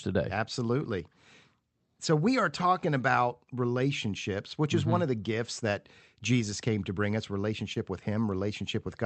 today. Absolutely. So we are talking about relationships, which is mm-hmm. one of the gifts that Jesus came to bring us relationship with Him, relationship with